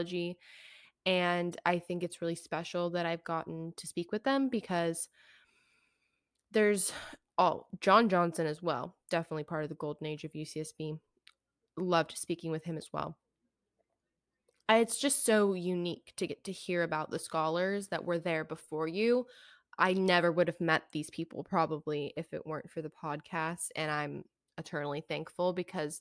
And I think it's really special that I've gotten to speak with them because there's oh, John Johnson as well, definitely part of the golden age of UCSB. Loved speaking with him as well. It's just so unique to get to hear about the scholars that were there before you. I never would have met these people probably if it weren't for the podcast. And I'm eternally thankful because